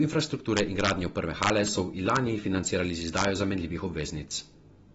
infrastrukture in gradnjo prve hale so v Ilani financirali z izdajo zamenljivih obveznic.